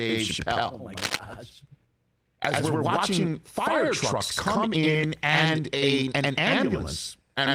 Dave Chappelle. Oh my gosh. As we're watching fire trucks come in and a an ambulance, and